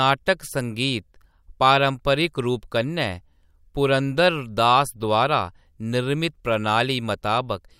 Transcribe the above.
कर्नाटक संगीत पारंपरिक रूप कन्नै पुरंदर दास द्वारा निर्मित प्रणाली मताबक